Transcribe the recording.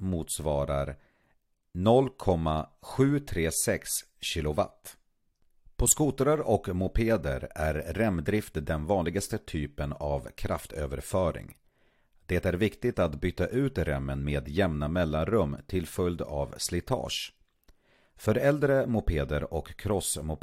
motsvarar 0,736 kilowatt. På skotrar och mopeder är remdrift den vanligaste typen av kraftöverföring. Det är viktigt att byta ut remmen med jämna mellanrum till följd av slitage. För äldre mopeder och crossmopeder